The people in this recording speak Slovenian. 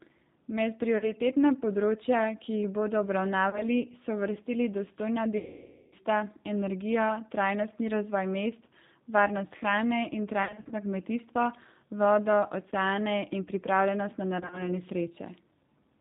Med prioritetna področja, ki jih bodo obravnavali, so uvrstili dostojna mesta, energijo, trajnostni razvoj mest, varnost hrane in trajnostno kmetijstvo, vodo, oceane in pripravljenost na naravne nesreče.